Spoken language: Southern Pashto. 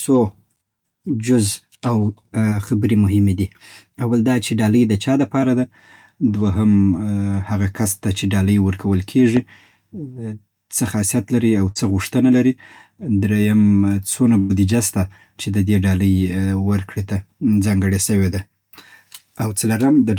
څو جز او خبری مهمی دی او ل داچی ډالی د چا د پاره ده دو هم هغه کس ته چی ډالی ور کول کیږی څه خاصیت او څه غوښتنه لری دریم څونه بودیجه سته چی د دی ډالی ورکړی ته ځانګړی سوی ده او څلورم د